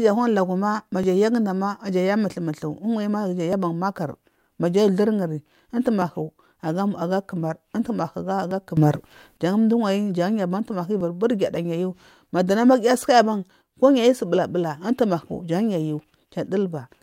dija nagu laguma maja yagudama muthumutha naja yaban makur maja athurgini umtumahu agi kumar afa kumar jan mdu wahiyi umtumahu iviri burgidaban ma dunamagiya sukayiban koyu ayu subulabula umthumadu jan yayu kiducha